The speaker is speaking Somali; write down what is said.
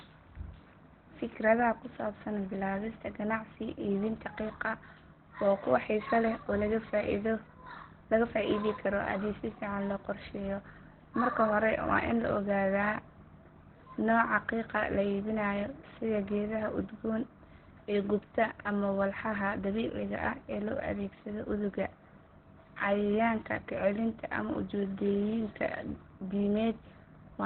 Fikradaha ku saabsan bilaabista ganacsi iibinta qiiqa waa kuwo xiiso leh oo laga faa’iidi karo haddii si fiican loo qorsheeyo. Marka hore waa in la ogaadaa nooca qiiqa la iibinayo sida geedaha udgoon ee gubta ama walxaha dabiiciga ah ee loo adeegsado udugga, cayayaanka ka celinta ama ujeedooyin diimeed. Waa